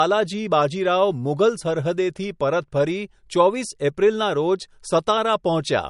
બાલાજી બાજી રાવ મુઘલ સરહદેથી પરત ફરી, ચોવીસ એપ્રિલના રોજ સતારા પહોંચ્યા.